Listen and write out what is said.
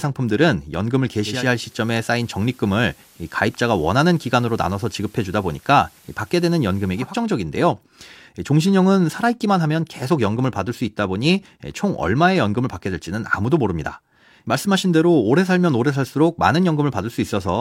상품들은 연금을 개시할 시점에 쌓인 적립금을 가입자가 원하는 기간으로 나눠서 지급해 주다 보니까 받게 되는 연금액이 확정적인데요. 종신형은 살아있기만 하면 계속 연금을 받을 수 있다 보니 총 얼마의 연금을 받게 될지는 아무도 모릅니다. 말씀하신 대로 오래 살면 오래 살수록 많은 연금을 받을 수 있어서